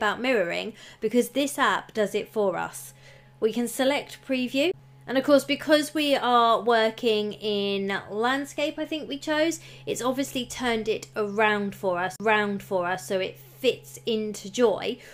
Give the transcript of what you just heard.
about mirroring because this app does it for us. We can select preview. And of course, because we are working in landscape, I think we chose, it's obviously turned it around for us so it fits into Joy,